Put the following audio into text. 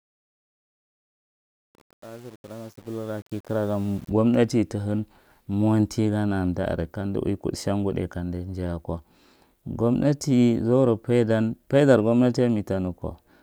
riba bako gomdati saboda aka hzur primary school ghira kira gan homthatu the hima miwanti ga aran ake landa are kamdi uweku shamgudai kadi jaye ako. Gomdati mentanuko